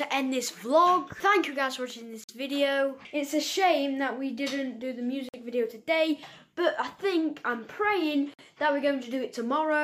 to end this vlog. Thank you guys for watching this video. It's a shame that we didn't do the music video today, but I think I'm praying that we're going to do it tomorrow.